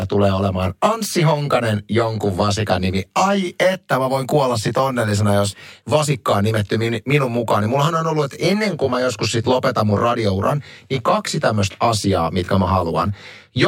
tulee olemaan Anssi Honkanen jonkun vasikan nimi. Ai että mä voin kuolla sit onnellisena, jos vasikka on nimetty min, minun mukaan. Niin mullahan on ollut, että ennen kuin mä joskus sit lopetan mun radiouran, niin kaksi tämmöistä asiaa, mitkä mä haluan.